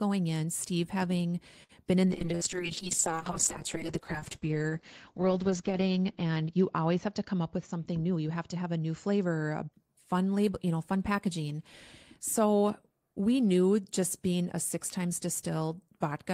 going in. Steve, having been in the industry, he saw how saturated the craft beer world was getting. And you always have to come up with something new. You have to have a new flavor, a fun label, you know, fun packaging. So we knew just being a six times distilled vodka